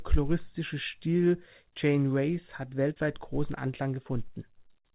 folkloristische Stil Jane Rays hat weltweit großen Anklang gefunden.